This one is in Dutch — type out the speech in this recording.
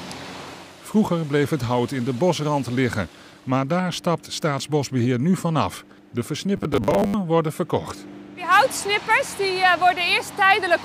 Vroeger bleef het hout in de bosrand liggen. Maar daar stapt Staatsbosbeheer nu vanaf. De versnipperde bomen worden verkocht. Houtsnippers die eh, worden eerst tijdelijk